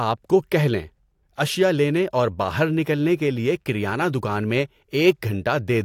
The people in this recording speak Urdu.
آپ کو کہہ لیں، اشیاء لینے اور باہر نکلنے کے لیے کریانہ دکان میں ایک گھنٹہ دے